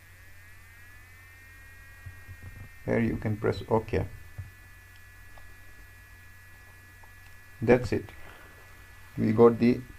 here you can press ok that's it we got the